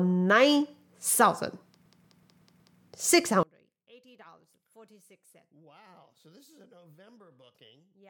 nine thousand six hundred eighty dollars forty six cents. Wow! So this is a November booking. Yeah, that's coming up pretty